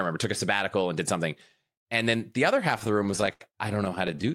remember, took a sabbatical and did something. And then the other half of the room was like, I don't know how to do